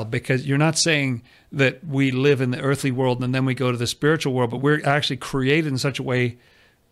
because you're not saying that we live in the earthly world and then we go to the spiritual world, but we're actually created in such a way